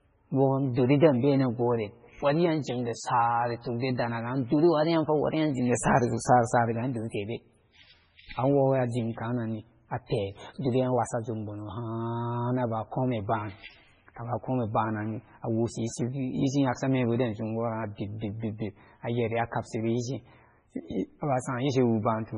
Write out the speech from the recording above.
gon duridan benen gore wariyan jimdesari tugde danaga doreyan wariyan jimde saritug sari sariga yan duri tebe anwowayan ajimkananni ape duriya pwasa zumbo no háá akum ibáá abakomi bananni awoshi isi yaksawo budan jamworaran abib bib bib ayeri akapshi da yeshi aba sam ishiwu báán tóá